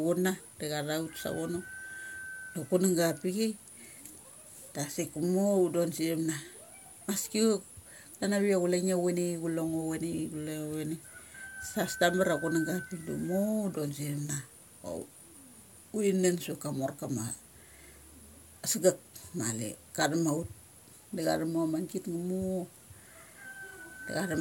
chun na da chatha ut sa vono, da kunang ga ava pi chai dasik umo un don satham na vasika clan avikia ngia chule ngie chuanai, kule ngo chuanai chule chuanai, sa stamar a chu ngang ga ava pik da umo un don sa thum na uth nun sa va ka morka ma sagek ma le ka tham ma ut. Da cha thum ma a magit umo da cha tum